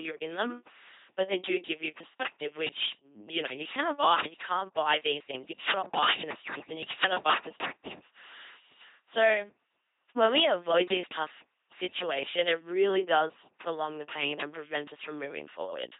you're in them, but they do give you perspective which, you know, you cannot buy. You can't buy these things. You cannot buy inner strength and you cannot buy perspective. So when we avoid these tough situation, it really does prolong the pain and prevent us from moving forward.